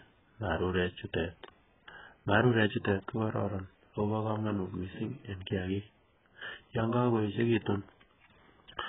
marurek chutet. Marurek chutet ko kororon obokomonut missing en kiyakik, yon kokoyechekitut